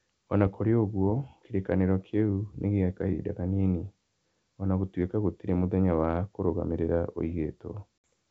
O na kũrĩ ũguo, kĩrĩkanĩro kĩu nĩ gĩa kahinda kanini (o na gũtuĩka gũtirĩ mũthenya wa kũrũgamĩrĩra uigĩtwo).